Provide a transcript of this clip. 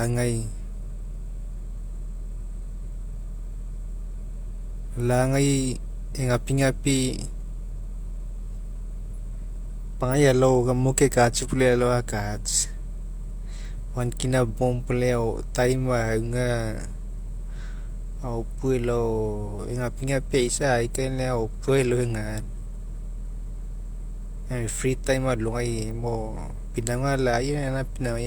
alai egapigapi apagai alao gamo kekatsi puo lai alao akatsi one kina bomb puo lau time mo auga aopua elao egapigapi aisa aekaina lai aopua elao egaina e'u free time alogai mo pinauga lai aga gaina pinauga